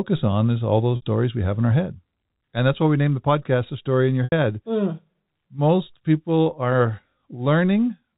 focus on is all those stories we have in our head. And that's why we named the podcast The Story in Your Head. Mm. Most people are learning,